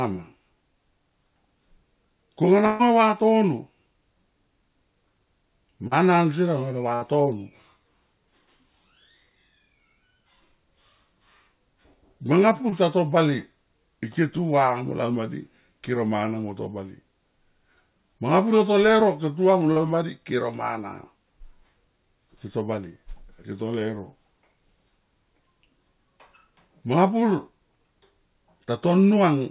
nama kona anga vatono mana nsier alo ne vatono manga pur ta to bale ike tu va molo la guadi. Kero mana mo to bale manga pur ta to leuro ke tua va molalgua di ke ro mana. Keto bale keto leuro manga pur tato nuang.